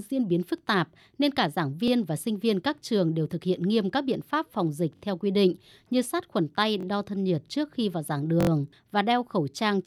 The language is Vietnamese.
diễn biến phức tạp, nên cả giảng viên và sinh viên các trường đều thực hiện nghiêm các biện pháp phòng dịch theo quy định như sát khuẩn tay, đo thân nhiệt trước khi vào giảng đường và đeo khẩu trang